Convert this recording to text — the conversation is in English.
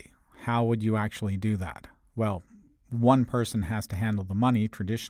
how would you actually do that? Well, one person has to handle the money traditionally.